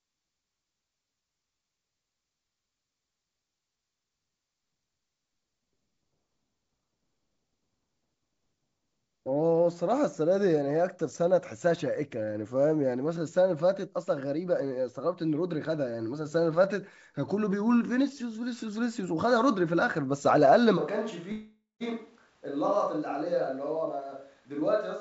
هو الصراحة السنة دي يعني هي أكتر سنة تحسها شائكة يعني فاهم يعني مثلا السنة اللي فاتت أصلا غريبة يعني استغربت إن رودري خدها يعني مثلا السنة اللي فاتت كان كله بيقول فينيسيوس فينيسيوس فينيسيوس وخدها رودري في الآخر بس على الأقل ما كانش فيه اللغط اللي عليها اللي هو ما دلوقتي يا اسطى أنت لا